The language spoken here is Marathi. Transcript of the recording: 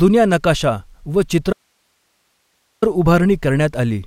जुन्या नकाशा व चित्रांवरून पुनर्उभारणी करण्यात आली.